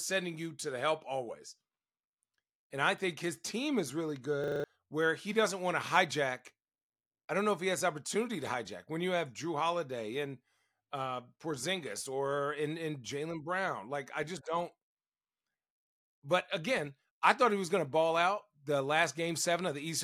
sending you to the help always. And I think his team is really good where he doesn't want to hijack. I don't know if he has opportunity to hijack. When you have Jrue Holiday and uh Porzingis or in in Jaylen Brown, like I just don't. But again, I thought he was going to ball out the last game seven of the Eastern